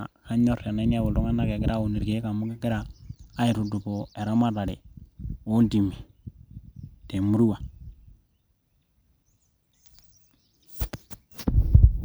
kanyorr tenainepu iltung'anak egira aun irkeek amu kegira aitudupaa eramatare oontimi temurua.